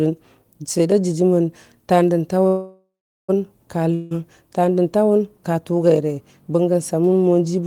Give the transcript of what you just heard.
jʊrəng swer da dəjimən, tən dən tawʊn ka ləmang, kan dən tawʊm ka tʊgaire, bəngə samən moji